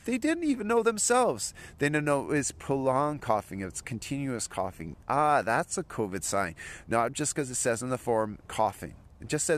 They didn't even know themselves. They didn't know it was prolonged coughing, it's continuous coughing. Ah, that's a COVID sign. Not just because it says in the form coughing. It just says